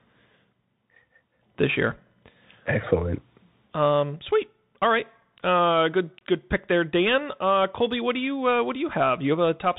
this year. Excellent. Um, sweet. All right. Uh, good good pick there, Dan. Uh, Colby, what do you uh, what do you have? You have a top